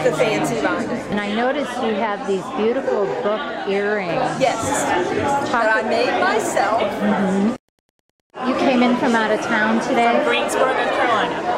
the fancy binding. And I noticed you have these beautiful book earrings. Yes, Talk that I made myself. Mm -hmm. You came in from out of town today? From Greensboro, North Carolina.